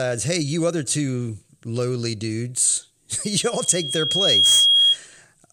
"Hey, you other two lowly dudes, y'all take their place."